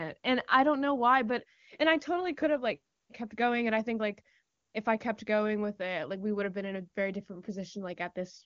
it and i don't know why but and i totally could have like kept going and i think like if i kept going with it like we would have been in a very different position like at this